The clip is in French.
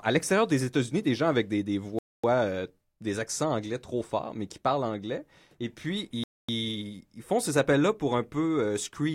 l'extérieur des États-Unis des gens avec des, des voix euh, des accents anglais trop forts, mais qui parlent anglais. Et puis, ils, font ces appels-là pour un peu screener